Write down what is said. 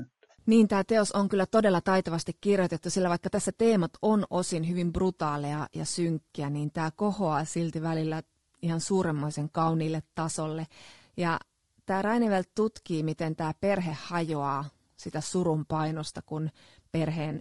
Niin, tämä teos on kyllä todella taitavasti kirjoitettu, sillä vaikka tässä teemat on osin hyvin brutaaleja ja synkkiä, niin tämä kohoaa silti välillä ihan suuremmoisen kauniille tasolle. Ja tämä Rainevelt tutkii, miten tämä perhe hajoaa sitä surun painosta, kun perheen